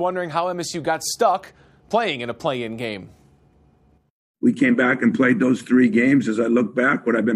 wondering how MSU got stuck playing in a play-in game we came back and played those three games. As I look back, would I have been